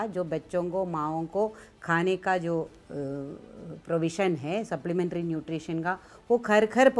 जो बच्चों को माओं को खाने का जो प्रोविज़न है सप्लीमेंट्री न्यूट्रिशन का वो घर घर